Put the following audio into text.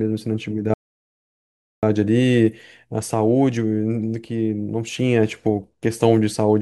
mesmo assim na antiguidade ali, a saúde, hum, que não tinha, tipo, questão de saúde